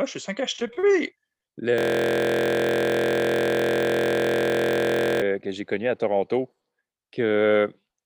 suis sans cache que, que j'ai connu à Toronto, que